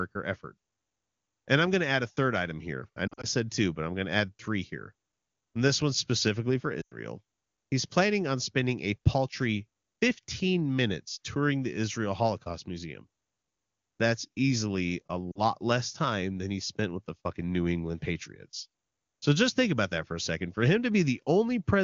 or effort. And I'm going to add a third item here. I know I said two, but I'm going to add three here. And this one's specifically for Israel. He's planning on spending a paltry 15 minutes touring the Israel Holocaust Museum. That's easily a lot less time than he spent with the fucking New England Patriots. So just think about that for a second. For him to be the only